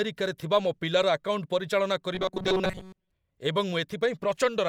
ଆମେରିକାରେ ଥିବା ମୋ ପିଲାର ଆକାଉଣ୍ଟ ପରିଚାଳନା କରିବାକୁ ଦେଉ ନାହିଁ, ଏବଂ ମୁଁ ଏଥିପାଇଁ ପ୍ରଚଣ୍ଡ